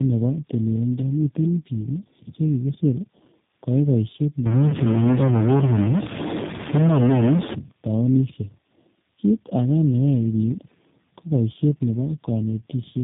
nebo tilililndo, miten biik che kikisir koyay boishet nebo tilililndo koger kolee tililen tounishek. Kit age neyoe biik ko boishet nebo konetisiet.